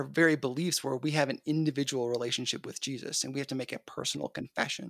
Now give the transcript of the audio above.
very beliefs where we have an individual relationship with jesus and we have to make a personal confession